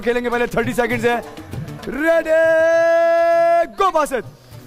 खेलेंगे पहले thirty second है रेडी गो बासित